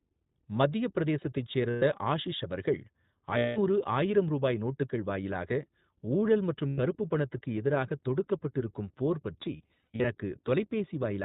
மத்திய பிரதேசத்தைச் சேர்ந்த ஆஷீஷ் அவர்கள் ஐநூறு ,ஆயிரம் ரூபாய் நோட்டுக்கள் வாயிலாக ஊழல் மற்றும் கருப்புப் பணத்துக்கு எதிராகத் தொடுக்கப்பட்டிருக்கும் போர் பற்றி எனக்குத் தொலைபேசி